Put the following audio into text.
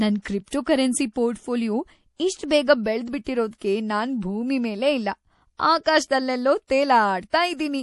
ನನ್ cryptocurrency portfolio ಇಷ್ಟ್‌ ಬೇಗ ಬೆಳ್ದ್‌ಬಿಟಿರೋದ್ಕೆ ನಾನ್‌ ಭೂಮಿ ಮೇಲೇ ಇಲ್ಲ, ಆಕಾಶ್ದಲ್ಲೆಲ್ಲೋ ತೇಲಾಡ್ತಾ ಇದೀನಿ.